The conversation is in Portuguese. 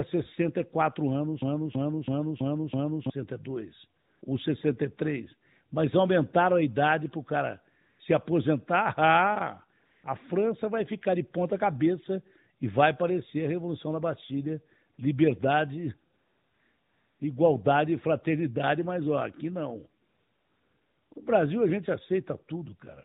64 anos, 62 ou 63, mas aumentaram a idade para o cara se aposentar. Ah, a França vai ficar de ponta cabeça e vai parecer a Revolução da Bastilha, liberdade, igualdade e fraternidade, mas ó, aqui não. O Brasil a gente aceita tudo, cara.